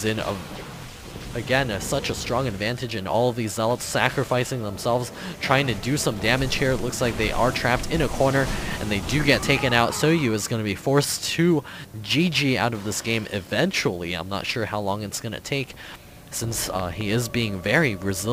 in a Again, a, such a strong advantage in all of these Zealots sacrificing themselves, trying to do some damage here. It looks like they are trapped in a corner, and they do get taken out. Soyu is going to be forced to GG out of this game eventually. I'm not sure how long it's going to take, since uh, he is being very